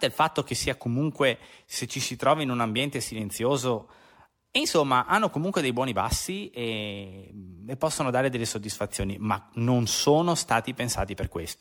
il fatto che sia comunque, se ci si trova in un ambiente silenzioso, e insomma, hanno comunque dei buoni bassi e, mm, e, possono dare delle soddisfazioni, ma non sono stati pensati per questo.